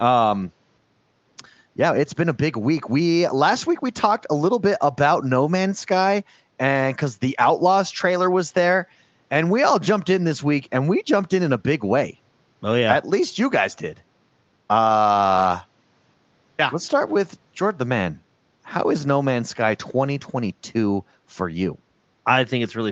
Um, yeah, it's been a big week. We last week we talked a little bit about No Man's Sky and because the Outlaws trailer was there, and we all jumped in this week, and we jumped in in a big way. Oh yeah, at least you guys did. Uh yeah. Let's start with Jordan the man. How is No Man's Sky 2022 for you? I think it's really